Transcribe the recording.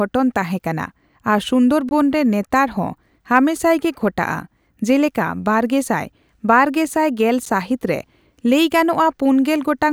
ᱜᱷᱚᱴᱚᱱ ᱛᱟᱦᱮᱸ ᱠᱟᱱᱟ ᱟᱨ ᱥᱩᱱᱫᱚᱨᱵᱚᱱ ᱨᱮ ᱱᱮᱛᱟᱨ ᱦᱚᱸ ᱦᱟᱢᱮᱥᱟᱭ ᱜᱮ ᱜᱷᱚᱴᱟᱜᱼᱟ, ᱡᱮᱞᱮᱠᱟ ᱵᱟᱨᱜᱮᱥᱟᱭ ᱼᱵᱟᱨᱜᱮᱥᱟᱭ ᱜᱮᱞ ᱥᱟᱹᱦᱤᱛ ᱨᱮ ᱞᱟᱹᱭᱜᱟᱱᱚᱜᱼᱟ ᱯᱩᱱᱜᱮᱞ ᱜᱚᱴᱟᱝ